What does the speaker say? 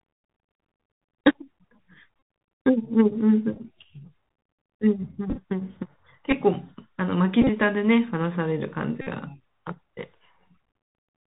結構あの巻き舌でね、話される感じがあって。